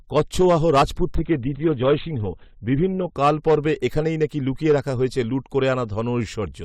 কচ্ছওয়াহ রাজপুত থেকে দ্বিতীয় জয় সিংহ, বিভিন্ন কালপর্বে এখানেই নাকি লুকিয়ে রাখা হয়েছে লুঠ করে আনা ধন ঐশ্বর্য